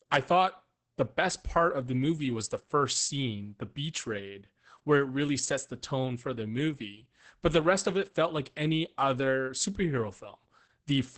I thought the best part of the movie was the first scene, the beach raid, where it really sets the tone for the movie. But the rest of it felt like any other superhero film the